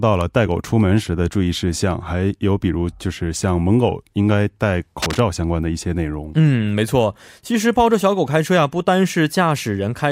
到了带狗出门时的注意事项，还有比如就是像萌狗应该戴口罩相关的一些内容。嗯，没错，其实抱着小狗开车呀，不单是驾驶人开